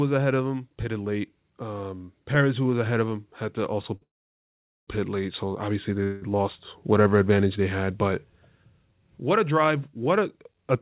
was ahead of him, pitted late. Um, Perez, who was ahead of him, had to also pit late. So obviously they lost whatever advantage they had. But what a drive! What a a